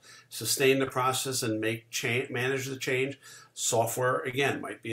sustain the process and make change, manage the change. Software, again, might be